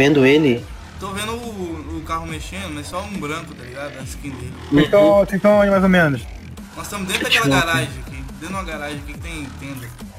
vendo ele? Tô vendo o, o carro mexendo, mas só um branco, tá ligado? A skin dele. Então, então onde mais ou menos? Nós estamos dentro daquela garagem aqui. Dentro de uma garagem aqui que tem tenda.